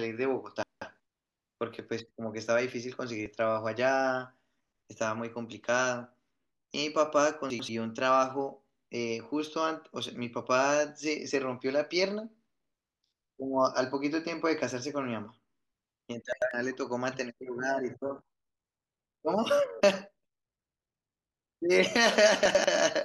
salir de Bogotá. porque pues como que estaba difícil conseguir trabajo allá, estaba muy complicado. Y mi papá consiguió un trabajo eh, justo antes, o sea, mi papá se, se rompió la pierna como al poquito tiempo de casarse con mi mamá. Y entonces al final le tocó mantener el lugar y todo. ¿Cómo? Sí.